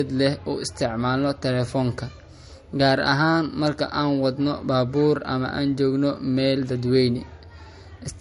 leh uisticmalno talephonka, gaar aha marka aan wadno babuur ama an jogno meel dad weyn,